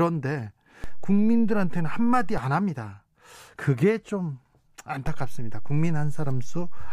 그런데 국민들한테는 한마디 안 합니다. 그게 좀 안타깝습니다. 국민 한 사람수